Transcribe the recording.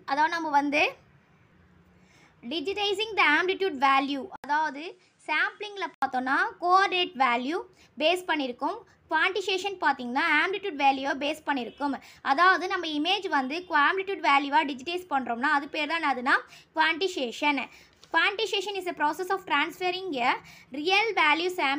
அதாவது நம்ம வந்து digitizing த amplitude வேல்யூ அதாவது சாம்பிளிங்கில் பார்த்தோன்னா கோஆர்டினேட் வேல்யூ பேஸ் பண்ணியிருக்கும் குவான்டிஷேஷன் பார்த்திங்கன்னா amplitude value பேஸ் பண்ணியிருக்கும் அதாவது நம்ம இமேஜ் வந்து amplitude value digitize பண்ணுறோம்னா அது பேர் தான் அதுனா quantization Quantization is a process of transferring a real value